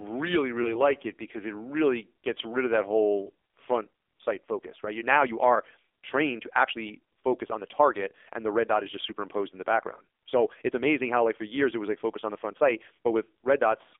really, really like it because it really gets rid of that whole front sight focus. Right, you now you are trained to actually focus on the target, and the red dot is just superimposed in the background. So it's amazing how like for years it was like focused on the front sight, but with red dots